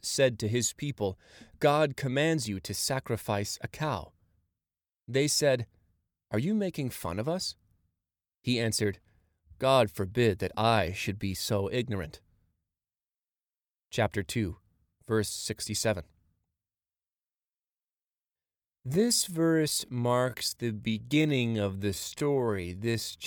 said to his people, God commands you to sacrifice a cow. They said, Are you making fun of us? He answered, God forbid that I should be so ignorant. Chapter 2, verse 67. This verse marks the beginning of the story this